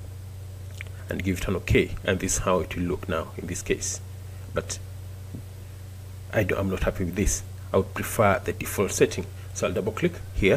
and give it an OK. And this is how it will look now in this case. But I am not happy with this. I would prefer the default setting. So I'll double click here